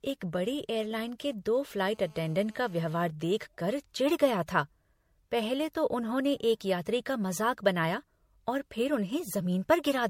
एक बड़ी एयरलाइन के दो फ़्लाइट अटेंडेंट का व्यवहार देखकर चिढ़ गया था। पहले तो उन्होंने एक यात्री का मजाक बनाया और फिर उन्हें जमीन पर गिरा